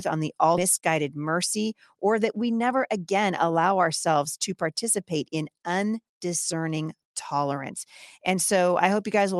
on the altar misguided mercy or that we never again allow ourselves to participate in undiscerning tolerance. And so I hope you guys